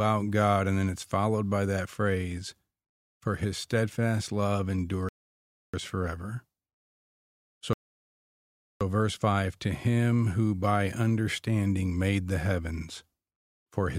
about God, and then it's followed by that phrase, For his steadfast love endures forever. So, verse 5 To him who by understanding made the heavens, for